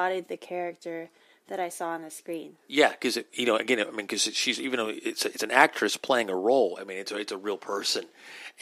embodied the character that I saw on the screen. Yeah, because you know, again, I mean, because she's even though it's it's an actress playing a role. I mean, it's a, it's a real person,